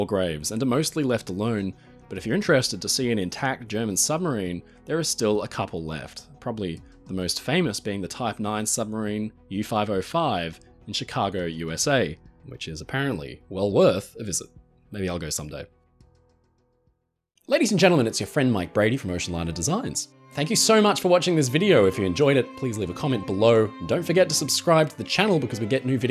graves and are mostly left alone, but if you're interested to see an intact German submarine, there are still a couple left, probably the most famous being the Type 9 submarine U505 in Chicago, USA, which is apparently well worth a visit. Maybe I'll go someday. Ladies and gentlemen, it's your friend Mike Brady from Ocean Liner Designs. Thank you so much for watching this video. If you enjoyed it, please leave a comment below. And don't forget to subscribe to the channel because we get new